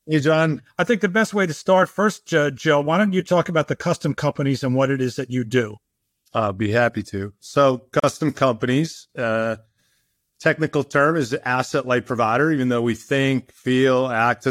Hey, John. I think the best way to start first, uh, Joe, why don't you talk about the custom companies and what it is that you do? I'll be happy to. So, custom companies, uh, technical term is asset light provider, even though we think, feel, act